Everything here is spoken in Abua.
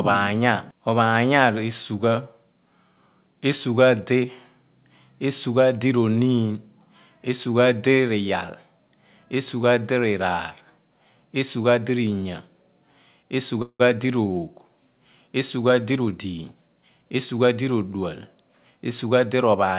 ophaanya, ophaanya di esugha esugha di esugha di oniin, esugha di iyaal esugha di inyaah, esugha di odual esugha di ophanya